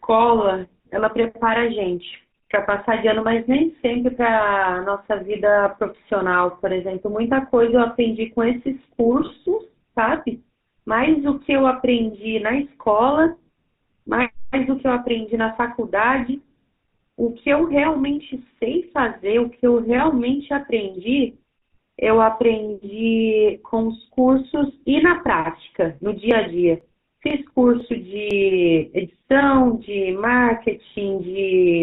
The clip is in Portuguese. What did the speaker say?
escola, ela prepara a gente para passar de ano, mas nem sempre para a nossa vida profissional, por exemplo. Muita coisa eu aprendi com esses cursos, sabe? Mais o que eu aprendi na escola, mais do que eu aprendi na faculdade, o que eu realmente sei fazer, o que eu realmente aprendi. Eu aprendi com os cursos e na prática, no dia a dia. Fiz curso de edição, de marketing, de